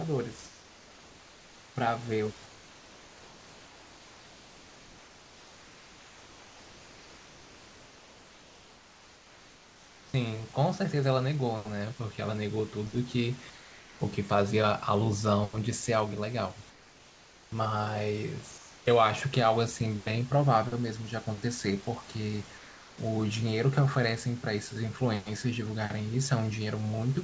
apostadores. para ver. o- Sim, com certeza ela negou, né? Porque ela negou tudo que o que fazia alusão de ser algo ilegal. Mas eu acho que é algo assim bem provável mesmo de acontecer, porque o dinheiro que oferecem para esses influencers divulgarem isso é um dinheiro muito